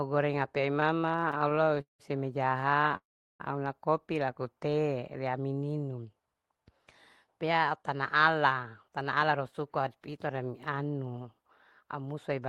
goreng pea mama au loi hise mejahaha au una kopi laku te ria amininu pea au tana ala. tana ala ria sukua adi pito anu au musua